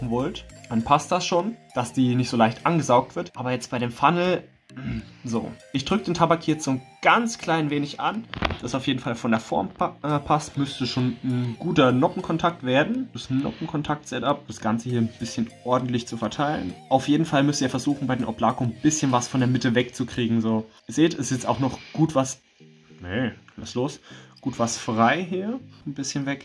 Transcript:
wollt. Dann passt das schon, dass die nicht so leicht angesaugt wird. Aber jetzt bei dem Funnel so, ich drücke den Tabak jetzt so ein ganz klein wenig an. Das auf jeden Fall von der Form pa äh, passt. Müsste schon ein guter Noppenkontakt werden. Das Noppenkontakt-Setup, das Ganze hier ein bisschen ordentlich zu verteilen. Auf jeden Fall müsst ihr versuchen, bei den Oblaco ein bisschen was von der Mitte wegzukriegen. So, ihr seht, ist jetzt auch noch gut was... Nee, lass los. Gut was frei hier. Ein bisschen weg.